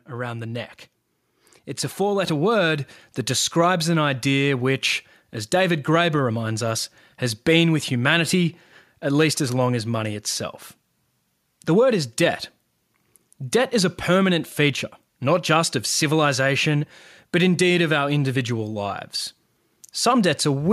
around the neck. It's a four letter word that describes an idea which, as David Graeber reminds us, has been with humanity at least as long as money itself. The word is debt. Debt is a permanent feature, not just of civilization, but indeed of our individual lives. Some debts are with